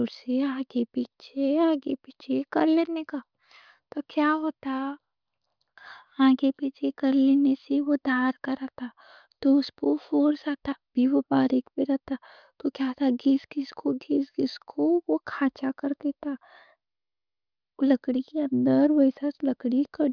جھٹ سے آگے پیچھے، آگے پیچھے کر لینے کا۔ تو کیا ہوتا، آگے پیچھے کر لینے سے وہ دھار کر رہتا۔ تو اُس پہ فورس آتا، بھی وہ باریک پہ رہتا۔ تو کیا ہوتا، گِس گِس کو، گِس گِس کو، وہ کھاچا کر دیتا لکڑی کے اندر۔ ویسا لکڑی کٹ